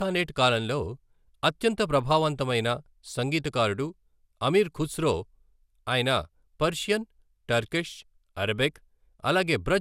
sultanate కాలంలో అత్యంత ప్రభావవంతమైన సంగీతకారుడు అమీర్ ఖుస్రో, అయిన పర్షియన్, టర్కిష్, అరబిక్, అలాగే బ్రజ్